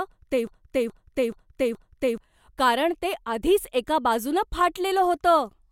तेव्हा कारण ते आधीच एका बाजूनं फाटलेलं होतं!